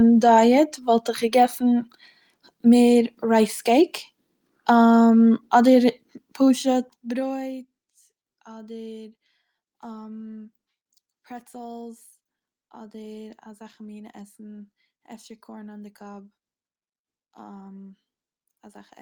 דייעט וואלט איך געגעסן מער רייז קעיק, אדער פשוט ברויט אדער פרעצלס אדער אזאכע מינע עסן, אפשר אזאכע